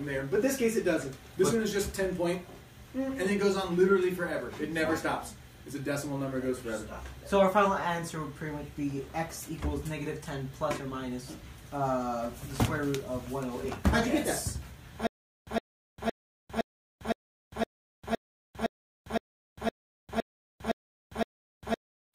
there. But this case, it doesn't. This one is just 10 point, mm, and it goes on literally forever. It never stops. It's a decimal number, goes forever. So our final answer would pretty much be x equals negative 10 plus or minus uh, the square root of 108. How'd you yes. get that? how'd